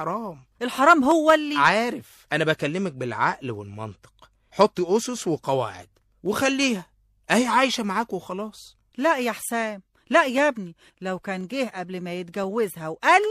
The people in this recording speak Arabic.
حرام الحرام هو اللي عارف أنا بكلمك بالعقل والمنطق حطي أسس وقواعد وخليها أهي عايشة معاك وخلاص لا يا حسام لا يا ابني لو كان جه قبل ما يتجوزها وقال